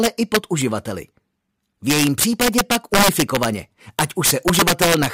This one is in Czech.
i pod uživateli. V jejím případě pak unifikovaně, ať už se uživatel